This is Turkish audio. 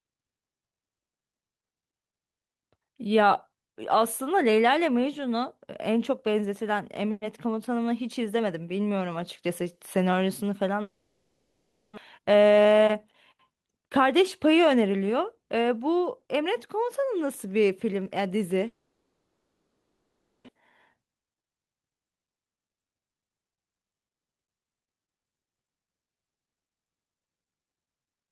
Ya aslında Leyla ile Mecnun'u en çok benzetilen Emret Komutanım'ı hiç izlemedim. Bilmiyorum açıkçası hiç senaryosunu falan Kardeş Payı öneriliyor. Ee, bu Emret Komutan'ın nasıl bir film, e, dizi